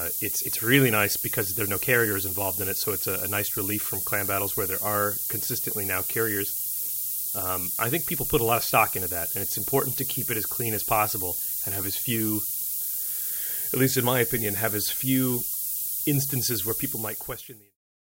it's it's really nice because there's no carriers involved in it, so it's a, a nice relief from clan battles where there are consistently now carriers. Um, I think people put a lot of stock into that, and it's important to keep it as clean as possible and have as few, at least in my opinion, have as few instances where people might question the integrity